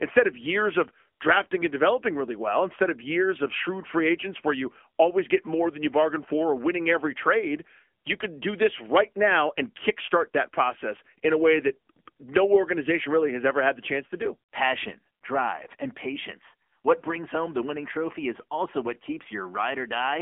Instead of years of drafting and developing really well, instead of years of shrewd free agents where you always get more than you bargain for or winning every trade, you could do this right now and kickstart that process in a way that no organization really has ever had the chance to do. Passion, drive, and patience. What brings home the winning trophy is also what keeps your ride or die